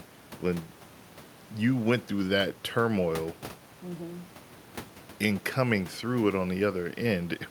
when you went through that turmoil. Mm-hmm. In coming through it on the other end,